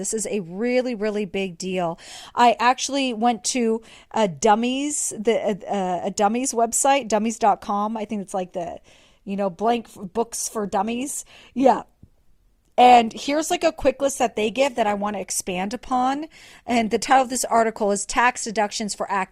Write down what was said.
This is a really, really big deal. I actually went to a uh, dummies, the uh, uh, a dummies website, dummies.com. I think it's like the, you know, blank books for dummies. Yeah. And here's like a quick list that they give that I want to expand upon. And the title of this article is Tax Deductions for Acting